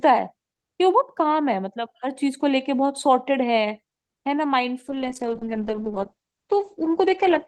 है कि वो बहुत काम है मतलब हर चीज को लेके बहुत सॉर्टेड है है ना माइंडफुलनेस है उनके अंदर बहुत तो उनको देख कर लगता